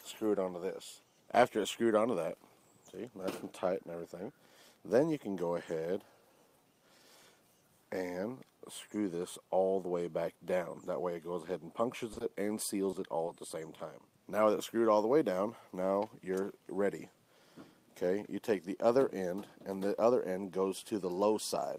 screw it onto this. After it's screwed onto that, see, nice and tight and everything, then you can go ahead and screw this all the way back down. That way it goes ahead and punctures it and seals it all at the same time. Now that it's screwed all the way down, now you're ready. Okay, you take the other end, and the other end goes to the low side.